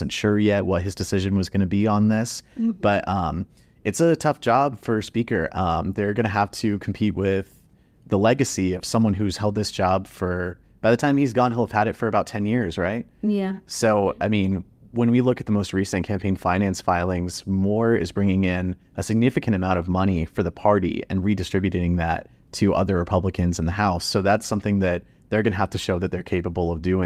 sure yet what his decision was going to be on this. Mm-hmm. But um, it's a tough job for speaker. Um, they're going to have to compete with the legacy of someone who's held this job for by the time he's gone, he'll have had it for about 10 years, right? Yeah. So, I mean, when we look at the most recent campaign finance filings, Moore is bringing in a significant amount of money for the party and redistributing that to other Republicans in the House. So that's something that they're going to have to show that they're capable of